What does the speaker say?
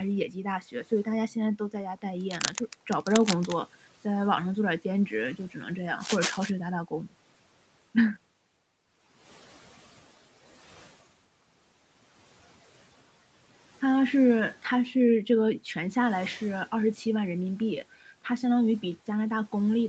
是野鸡大学，所以大家现在都在家待业呢，就找不着工作，在网上做点兼职，就只能这样，或者超市打打工。它是它是这个全下来是二十七万人民币，它相当于比加拿大公立